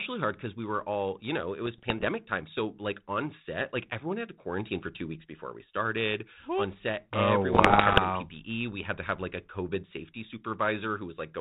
hard because we were all, you know, it was pandemic time. So, like on set, like everyone had to quarantine for two weeks before we started. What? On set, oh, everyone wow. was covered in PPE. We had to have like a COVID safety supervisor who was like